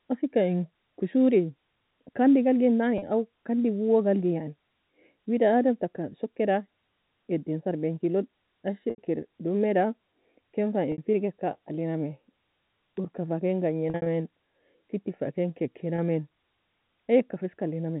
Aseka in kassure kandi ga algei entani kandi uwo ga algi, Adem taka sokeda edy en sarbei en che log ashri kir domeda ken fa owen firgeka ali namie uor ka fa ken gagni namie, ketty fa ken kekki namie ayie ka fa ken alinamie